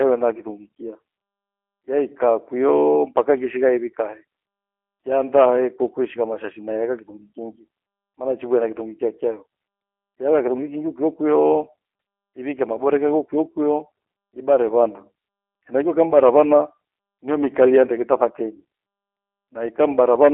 hewena kithungi kia, yaikaa kwiyoo mpaka ikishigha eivikahe. Yaanda ehe kokwishishigha mashashi nae kithungi kingi. Maana chigwea na kithungi cha kiyakyalo vena na kithungi kwiyo kwiyo nivike mabore kwiyo kwiyo niibare vana henaicho ikamibara